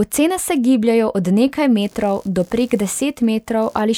Ocene se gibljejo od nekaj metrov do prek deset metrov ali